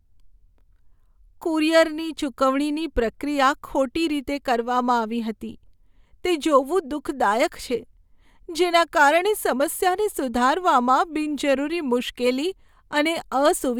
કુરિયરની ચુકવણીની પ્રક્રિયા ખોટી રીતે કરવામાં આવી હતી તે જોવું દુઃખદાયક છે, જેના કારણે સમસ્યાને સુધારવામાં બિનજરૂરી મુશ્કેલી અને અસુવિધા